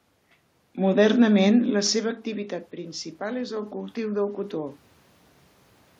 Modernament la seva activitat principal és el cultiu del cotó.